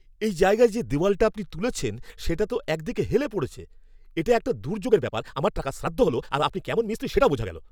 এই জায়গায় যে দেওয়ালটা আপনি তুলেছেন সেটা তো একদিকে হেলে পড়েছে, এটা একটা দুর্যোগের ব্যাপার, আমার টাকার শ্রাদ্ধ হল আর আপনি কেমন মিস্ত্রী সেটাও বোঝা গেল!